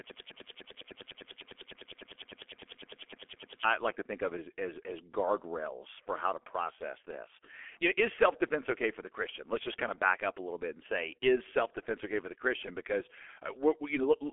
I like to think of as, as, as guardrails for how to process this. You know, is self defense okay for the Christian? Let's just kind of back up a little bit and say, is self defense okay for the Christian? Because uh, we're, you know,